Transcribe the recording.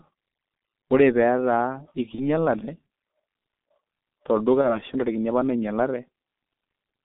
ore pee etaa ekinyialate tolduka arashu intarikini apa nainyialate